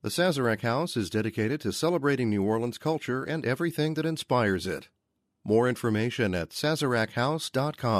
The Sazerac House is dedicated to celebrating New Orleans culture and everything that inspires it. More information at sazerachouse.com.